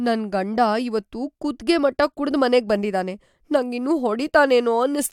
ನನ್ ಗಂಡ ಇವತ್ತು ಕುತ್ಗೆ ಮಟ್ಟ ಕುಡ್ದು ಮನೆಗ್‌ ಬಂದಿದಾನೆ. ನಂಗಿನ್ನು ಹೊಡಿತಾನೇನೋ ಅನ್ನಿಸ್ತಿದೆ.